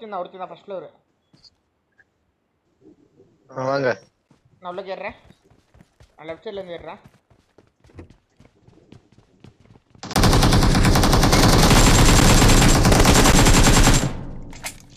தான் ஒருத்தன் தான் ஃபர்ஸ்ட் ஃப்ளோர் வாங்க நான் உள்ள கேடுறேன் நான் லெஃப்ட் சைட்ல இருந்து ஏறுறேன்